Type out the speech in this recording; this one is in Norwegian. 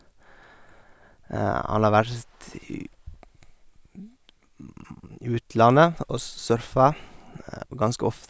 Han har vært i utlandet og surfa ganske ofte.